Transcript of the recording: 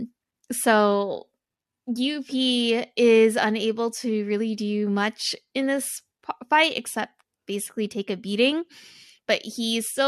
so Youpi is unable to really do much in this fight except basically take a beating but he